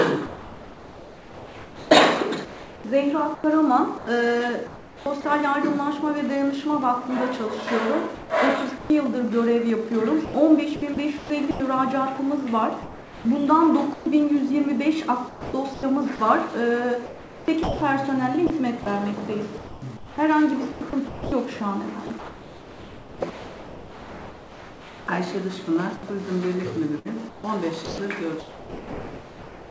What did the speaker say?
Zehra Karaman, e, Sosyal Yardımlaşma ve Dayanışma Vakfı'nda çalışıyorum. 32 yıldır görev yapıyorum. 15.550 müracaatımız var. Bundan 9.125 aktif dosyamız var. E, 8 personelle hizmet vermekteyiz. Herhangi bir sıkıntımız yok şu an efendim. Ayşe Dışpınar, Turizm Birlik Müdürü. 15 yıldır Gölcük'te görev yapıyorum.